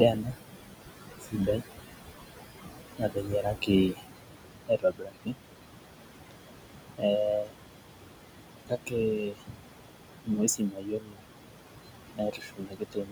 ena sidai natayaraki aitobiraki kake ngwesi mayolo naitushulaki tene